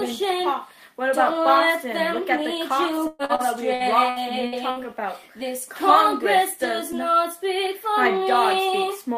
even talk. What about Boston? Look at the cops and all that we lost and you talk about. This Congress, Congress does not speak for my me. My dog speaks